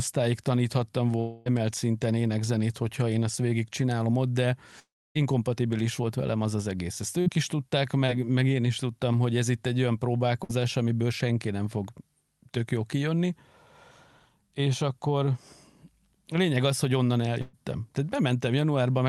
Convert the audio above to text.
osztályig taníthattam volna emelt szinten énekzenét, hogyha én ezt csinálom ott, de inkompatibilis volt velem az az egész. Ezt ők is tudták, meg, meg én is tudtam, hogy ez itt egy olyan próbálkozás, amiből senki nem fog tök jó kijönni. És akkor a lényeg az, hogy onnan eljöttem. Tehát bementem januárban,